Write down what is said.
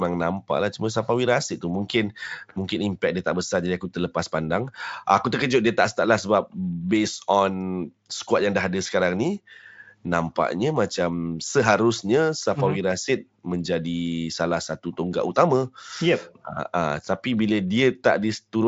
memang nampak lah. Cuma Safawi Rasid tu mungkin mungkin impact dia tak besar jadi aku terlepas pandang. Ah, aku terkejut dia tak start lah sebab based on squad yang dah ada sekarang ni, nampaknya macam seharusnya Safawi mhm. hmm. Rasid menjadi salah satu tonggak utama. Yep. Uh, uh, tapi bila dia tak diturunkan